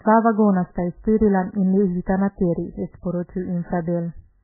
Dva vagona sta iztirila in ležita na tirih, je sporočil Infrabel.